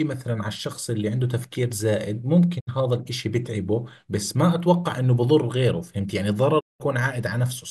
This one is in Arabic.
مثلا على الشخص اللي عنده تفكير زائد ممكن هذا الإشي بتعبه بس ما أتوقع إنه بضر غيره فهمت يعني الضرر بيكون عائد على نفسه